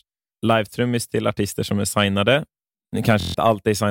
Live-trum är artister som är signade. Kanske inte alltid är signade